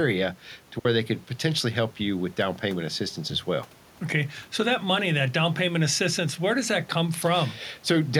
area to where they could potentially help you with down payment assistance as well. Okay. So that money, that down payment assistance, where does that come from? So down